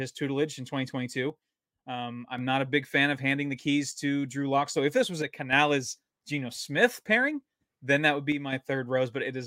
his tutelage in 2022. Um, I'm not a big fan of handing the keys to Drew Lock. So if this was a Canales Geno Smith pairing, then that would be my third rose, but it is